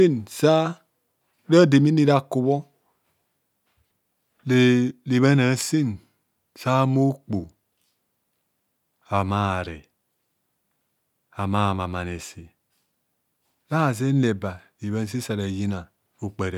asensa redemene rakubho. rerebhan a'sen sa humo okpo amare razen reba rebhause sa re yina okpara